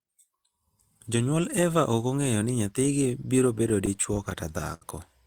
Jonyuol Eva ok ong'eyo ni nyathigi biro bedo dichwo kata dhako.